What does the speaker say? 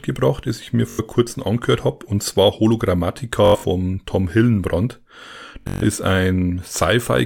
mitgebracht, das ich mir vor kurzem angehört habe, und zwar Hologrammatica von Tom Hillenbrand. Das ist ein Sci-Fi-Krimi,